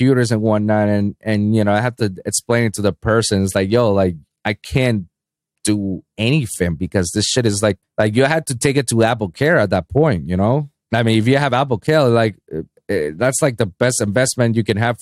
and whatnot, and and you know I have to explain it to the person. It's like, yo, like I can't do anything because this shit is like like you had to take it to Apple Care at that point. You know, I mean, if you have Apple Care, like eh, eh, that's like the best investment you can have